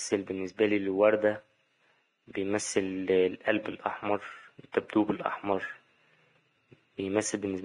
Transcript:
بالنسبالي الوردة بيمثل القلب الأحمر الدبدوب الأحمر بيمثل